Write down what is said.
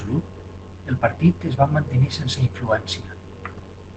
absolut, el partit es va mantenir sense influència.